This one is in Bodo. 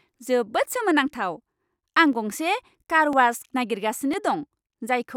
जोबोद सोमोनांथाव! आं गंसे कारवाश नागिरगासिनो दं, जायखौ